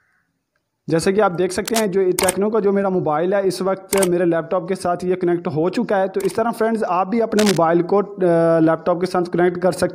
जैसे कि आप देख सकते हैं जो टेक्नो का जो मेरा मोबाइल है इस वक्त मेरे लैपटॉप के साथ ये कनेक्ट हो चुका है तो इस तरह फ्रेंड्स आप भी अपने मोबाइल को लैपटॉप के साथ कनेक्ट कर सकते